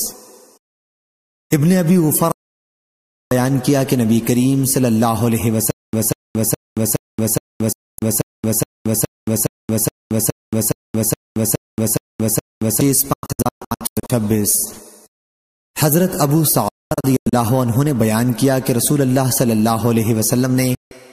इबन अबी उफ़ारदी बयान किया कि नबी करीम सल्लाम पच्चीस पाँच हज़ार पाँच सौ छब्बीस हज़रत अबू सालबा रदी अल्लाह उन्होंने बयान किया कि रसूल अल्लाह सल्लल्लाहु अलैहि वसल्लम ने